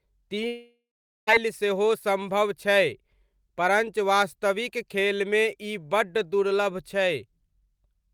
तीन चालि सेहो सम्भव छै परञ्च वास्तविक खेलमे ई बड्ड दुर्लभ छै।